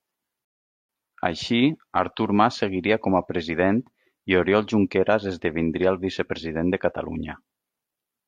Així, Artur Mas seguiria com a president, i Oriol Junqueras esdevindria el vicepresident de Catalunya.